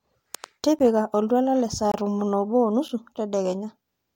tipika oltwala le saa tomon oobo onusu tadekenya